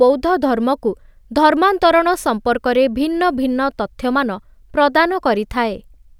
ବୌଦ୍ଧଧର୍ମକୁ ଧର୍ମାନ୍ତରଣ ସମ୍ପର୍କରେ ଭିନ୍ନ ଭିନ୍ନ ତଥ୍ୟମାନ ପ୍ରଦାନ କରିଥାଏ ।